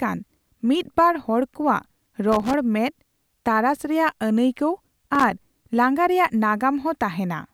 ᱞᱮᱠᱟᱱ ᱢᱤᱫ ᱵᱟᱨ ᱦᱚᱲᱠᱚᱣᱟᱜ ᱨᱚᱦᱚᱲ ᱢᱮᱫ, ᱛᱟᱨᱟᱥ ᱨᱮᱭᱟᱜ ᱟᱹᱱᱟᱹᱭᱠᱟᱣ ᱟᱨ ᱞᱟᱸᱜᱟ ᱨᱮᱭᱟᱜ ᱱᱟᱜᱟᱢ ᱦᱚᱸ ᱛᱟᱦᱮᱸᱱᱟ᱾